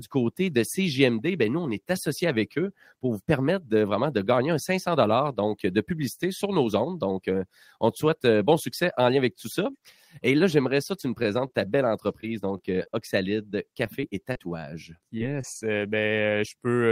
du côté de CJMD, ben, nous, on est associés avec eux pour vous permettre de, vraiment de gagner un 500 donc, de publicité sur nos ondes. Donc, euh, on te souhaite euh, bon succès en lien avec tout ça. Et là, j'aimerais ça, tu nous présentes ta belle entreprise, donc Oxalide, café et tatouage. Yes, ben, je peux,